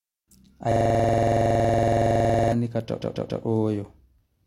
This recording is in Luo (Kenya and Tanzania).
sani kata ooyo